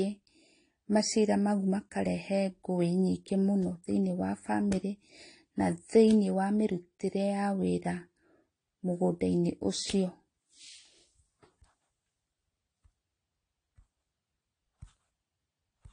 macira maũ makarehe ngũĩ nyĩngĩ mũno thĩ-inĩ wa bamĩrĩ thĩ-inĩwa mĩrũtĩre ya wĩra mũgũnda inĩ ũcio.